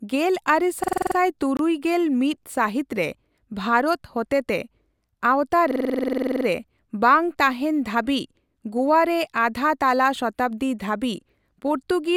ᱜᱮᱞ ᱟᱨᱮᱥᱟᱭ ᱛᱩᱨᱩᱭ ᱜᱮᱞ ᱢᱤᱛ ᱥᱟᱹᱦᱤᱛ ᱨᱮ ᱵᱷᱟᱨᱚᱛ ᱦᱚᱛᱮᱛᱮ ᱟᱣᱛᱟ ᱨᱮ ᱵᱟᱝ ᱛᱟᱦᱮᱸᱱ ᱫᱷᱟᱹᱵᱤᱡ ᱜᱳᱭᱟ ᱨᱮ ᱟᱫᱷᱟ ᱛᱟᱞᱟ ᱥᱚᱛᱟᱵᱫᱤ ᱫᱷᱟᱹᱵᱤᱡ ᱯᱚᱨᱛᱩᱜᱤᱡ